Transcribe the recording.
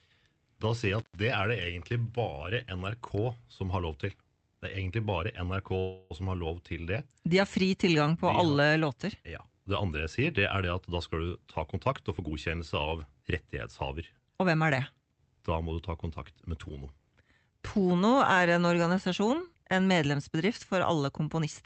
Da sier jeg det er det egentlig bare NRK som har lov til. Det er egentlig bare NRK som har lov til det. De har fri tilgang på har, alle låter? Ja. Det andre jeg sier, det er det at da skal du ta kontakt og få godkjennelse av rettighetshaver. Og hvem er det? Da må du ta kontakt med Tono. Tono er en organisasjon, en medlemsbedrift for alle komponister.